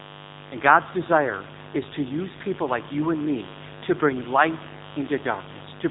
And God's desire is to use people like you and me to bring light into darkness, to